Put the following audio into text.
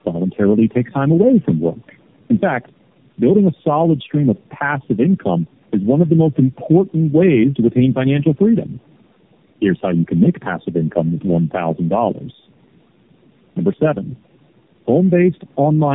voluntarily take time away from work. In fact, building a solid stream of passive income is one of the most important ways to attain financial freedom. Here's how you can make passive income with $1,000. Number seven, home based online